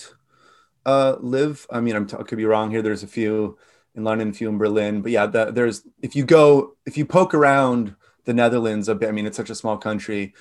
uh, live. I mean, I'm t- i could be wrong here. There's a few in London, a few in Berlin, but yeah, the, there's if you go if you poke around the Netherlands a bit. I mean, it's such a small country.